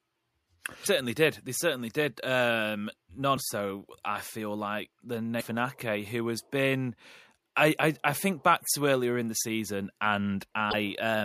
certainly did. They certainly did. Um, none so, I feel like, than Nathan Ake, who has been. I, I, I think back to earlier in the season, and I um,